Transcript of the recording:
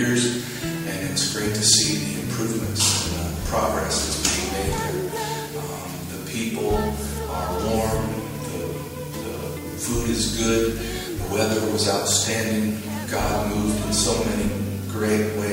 years, and it's great to see the improvements and the progress that's being made there. Um, the people are warm, the, the food is good, the weather was outstanding. God moved in so many great